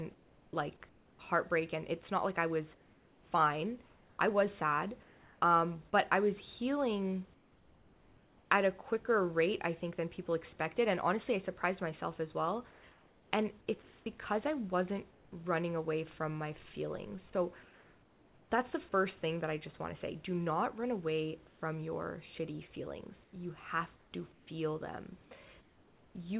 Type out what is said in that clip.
and like heartbreak and it's not like I was fine. I was sad. Um, but I was healing at a quicker rate, I think, than people expected. And honestly, I surprised myself as well. And it's because I wasn't running away from my feelings. So that's the first thing that I just want to say. Do not run away from your shitty feelings. You have to feel them. You